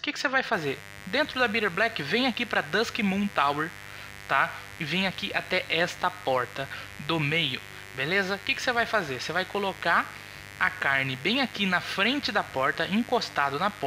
que, que você vai fazer? Dentro da Bitter Black, vem aqui para Dusk Moon Tower, tá? E vem aqui até esta porta do meio, beleza? O que, que você vai fazer? Você vai colocar a carne bem aqui na frente da porta, encostado na